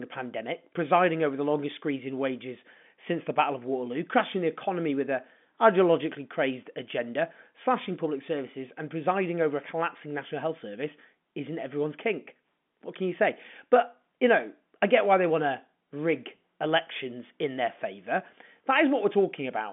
a pandemic, presiding over the longest squeeze in wages since the Battle of Waterloo, crashing the economy with a ideologically crazed agenda, slashing public services, and presiding over a collapsing National Health Service isn't everyone's kink. What can you say? But, you know, I get why they want to rig elections in their favour. That is what we're talking about.